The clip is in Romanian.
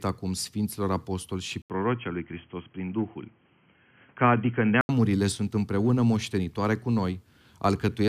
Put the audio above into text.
acum Sfinților Apostoli și Prorocea lui Hristos prin Duhul. Ca adică neamurile sunt împreună moștenitoare cu noi, alcătuiesc